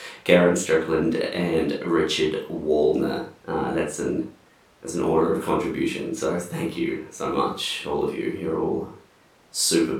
Karen Strickland, and Richard Wallner. Uh, that's an that's an order of contribution. So thank you so much, all of you. You're all super